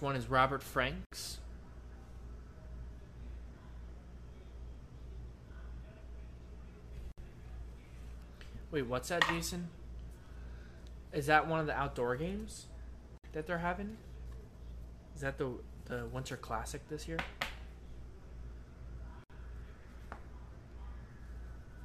one is Robert Franks. Wait, what's that, Jason? Is that one of the outdoor games that they're having? Is that the the Winter Classic this year?